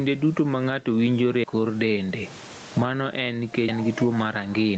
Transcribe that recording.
kinde duto ma ng'ato winjo rem kor dende, mano en nikech en gi tuwo mar angina.